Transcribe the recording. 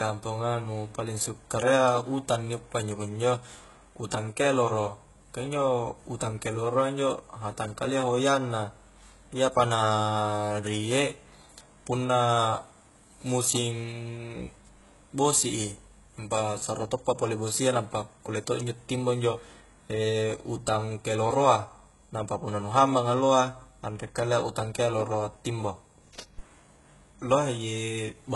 kamponga nu paling sukarra yya utang ni uppa injo kunjo, utang keloro ka injo utang keloro a injo hatang kalia hojanna, iyapa na riek punna musing bosi i nampa sarro toppa pole bosia nampa kule to injo timbo injo ee utang keloroa, nampa punna nu hambang alloa, anre kalia utang keloro attimbo lohe ji